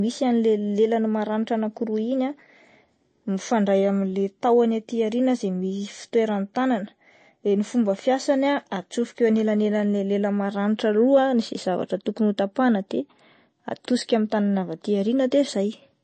misy an'le lelany maranitra anakiroa iny mifandray amin'ilay tahony aty aoriana izay misy fitoerany tanàna, de ny fomba fiasany ah atsofoka eo anelanelan'le lelany marainitra roa ny izay zavatra tokony ho tapahina de atosika amin'ny tanana avy atya aoriana de zay,